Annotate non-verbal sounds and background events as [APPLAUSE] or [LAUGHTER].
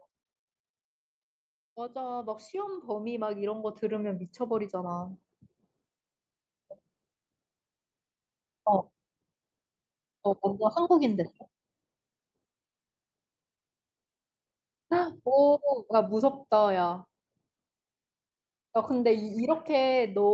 맞아. 막 시험 범위 막 이런 거 들으면 미쳐버리잖아. 어, 어, 뭔가 한국인데. [GASPS] 오, 야, 무섭다, 야. 야, 근데 이, 이렇게